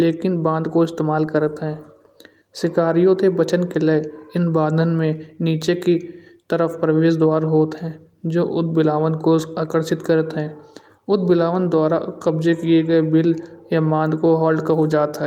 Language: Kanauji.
लेकिन बंध को इस्तेमाल करत ह। शिकारियों के बचन के लाय इन बदन म नीचे की तरफ प्रवेश द्वार होत ह जो ऊदबिलावन को आकर्षित करत ह। ऊदबिलावन द्वारा कब्जे किए ग्ये बिल या मंड को ओल्ड खो जात